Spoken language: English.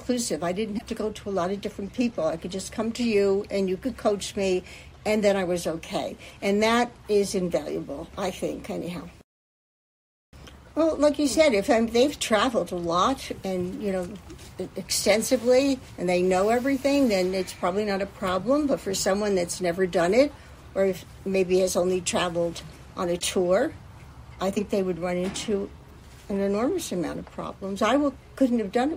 inclusive. I didn't have to go to a lot of different people. I could just come to you and you could coach me, and then I was okay. And that is invaluable, I think, anyhow. Well, like you said, if I'm, they've traveled a lot and, you know, extensively and they know everything, then it's probably not a problem. But for someone that's never done it or maybe has only traveled on a tour, I think they would run into an enormous amount of problems. I will, couldn't have done it